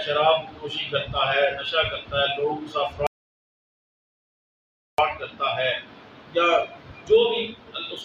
शराब नोशी करता है नशा करता है लोगों के साथ फ्रॉड करता है या जो भी